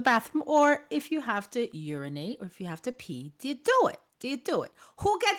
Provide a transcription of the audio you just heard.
bathroom? Or if you have to urinate or if you have to pee, do you do it? Do you do it? Who gets